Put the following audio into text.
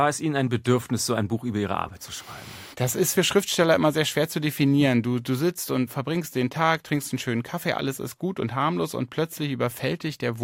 war es Ihnen ein Bedürfnis, so ein Buch über Ihre Arbeit zu schreiben? Das ist für Schriftsteller immer sehr schwer zu definieren. Du, du sitzt und verbringst den Tag, trinkst einen schönen Kaffee, alles ist gut und harmlos und plötzlich überfällt dich der